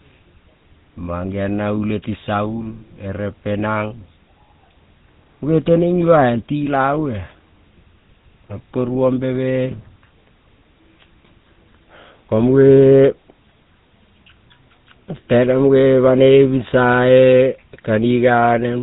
mang-geong na ule ting saul ere penang, muge teneng ima-a el ti lavu-a el koruambeme ko muge-e teneng muge banoi binsae kaniga aneng,